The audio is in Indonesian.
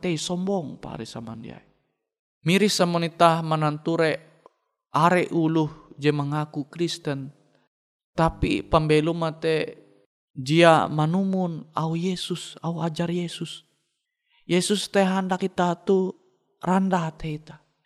ate sombong pari dia Miris menantu mananture are uluh je mengaku Kristen tapi pembelu mate dia manumun au Yesus au ajar Yesus Yesus teh hendak kita tu randah teh ita